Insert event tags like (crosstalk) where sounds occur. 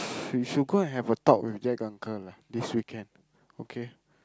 (breath) you should go and have a talk with jack uncle lah this weekend okay